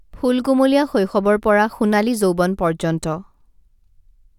ফুলকুমলীয়া শৈশৱৰ পৰা সোনালী যৌৱন পৰ্যন্ত